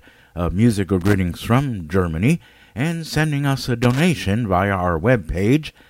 of musical greetings from Germany and sending us a donation via our webpage